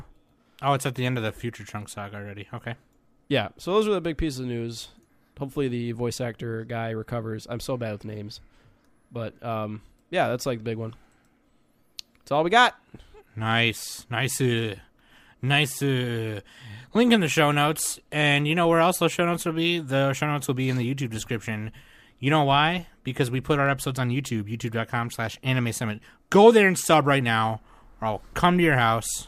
Oh, it's at the end of the Future Trunks saga already. Okay yeah, so those are the big pieces of news. Hopefully the voice actor guy recovers. I'm so bad with names. But um, yeah, that's like the big one. That's all we got. Nice. Nice. Uh, nice. Uh, link in the show notes. And you know where else those show notes will be? The show notes will be in the YouTube description. You know why? Because we put our episodes on YouTube, youtube.com slash anime summit. Go there and sub right now, or I'll come to your house,